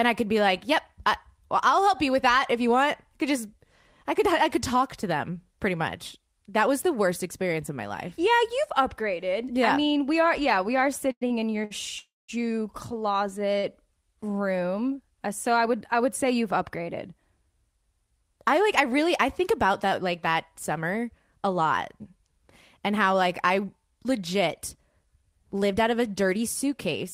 and I could be like, "Yep." I, well, I'll help you with that if you want. I could just, I could, I could talk to them pretty much. That was the worst experience of my life. Yeah, you've upgraded. Yeah. I mean, we are, yeah, we are sitting in your shoe closet room. Uh, so I would, I would say you've upgraded. I like, I really, I think about that, like that summer a lot and how, like, I legit lived out of a dirty suitcase